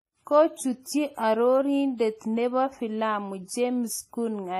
Kochutchi Arorindet nepo filamu James Gunn